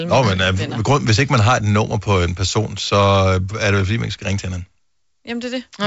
Nå, men uh, grund, hvis ikke man har et nummer på en person, så øh, er det jo fordi, man skal ringe til hinanden. Jamen, det er det. Nå,